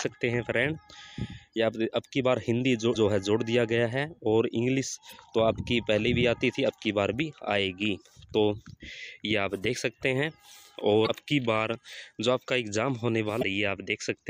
सकते हैं फ्रेंड कि आप अब की बार हिंदी जो जो है जोड़ दिया गया है और इंग्लिश तो आपकी पहले भी आती थी अब की बार भी आएगी तो ये आप देख सकते हैं और अब की बार जो आपका एग्ज़ाम होने वाला ये आप देख सकते